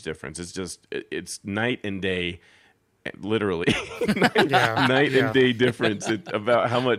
difference. It's just it, it's night and day literally night, night yeah. and day difference it, about how much